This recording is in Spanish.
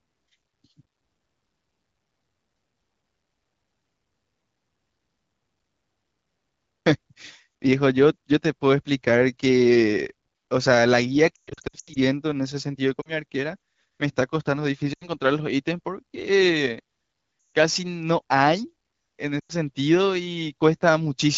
Viejo, yo, yo te puedo explicar que, o sea, la guía que yo estoy siguiendo en ese sentido con mi arquera, me está costando difícil encontrar los ítems porque casi no hay en ese sentido y cuesta muchísimo,